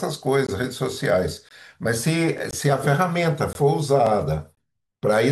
essas coisas, redes sociais. Mas se, se a ferramenta for usada para